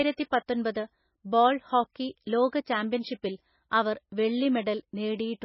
രണ്ടായിരത്തിപത്തൊന്‍പത് ball hockey ലോക ചാമ്പ്യൻഷിപ്പിൽ അവർ വെള്ളി മെഡൽ നേടിയിട്ടുണ്ട്.